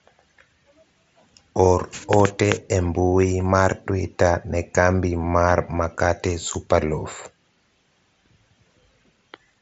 or ote e mbui mar twita ne kambi mar makate supalof